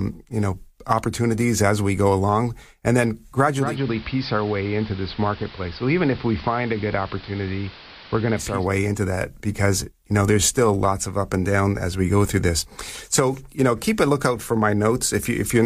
um, you know, opportunities as we go along and then gradually piece our way into this marketplace. So even if we find a good opportunity, we're going to piece our way into that because you know there's still lots of up and down as we go through this. So you know, keep a lookout for my notes. If you if you're